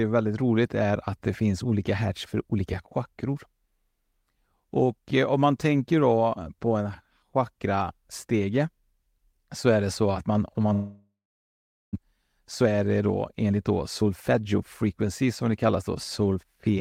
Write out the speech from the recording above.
är väldigt roligt är att det finns olika hertz för olika chakror. Och eh, om man tänker då på en chakra stege så är det så att man, om man så är det då enligt då solfeggio frequency som det kallas då, solfegio